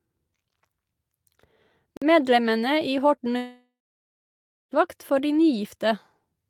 Medlemmene i Horten æresvakt for de nygifte.